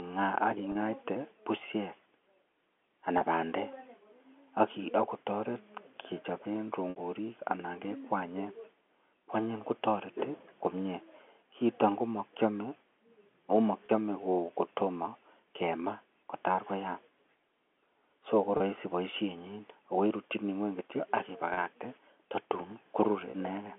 akingaa akoingwte bushek anan kobandek akotaret kechoben rongorik anan kekwanyen kwanyin kotareti kiiton komakiame akomakiame komakimaa Kotor koyam sonkorahisi baishenyin akoirutini ngweny akibakakte tatun korurinegen